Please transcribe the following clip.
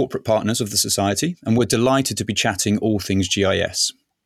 corporate partners of the Society, and we're delighted to be chatting all things GIS.